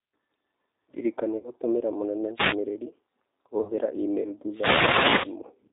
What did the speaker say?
Ndirikania gũtũmĩra mũnene ndũmĩrĩri kũhũthĩra e-mail thutha wa ithaa rĩmwe.